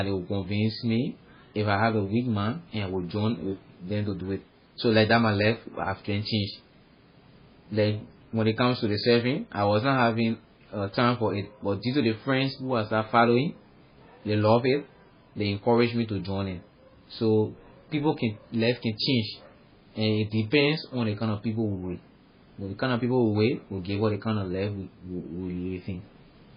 ley will convince ma if I have a weak mind and I will join them to do it so like that my life have can change like when ley come to ley surfing I was na having time for it but due to ley friends who I start following ley love it ley encourage me to join them so people can life can change and a depends on ley kind na people we with when ley kind na people we with will give us ley kind na live we we we living.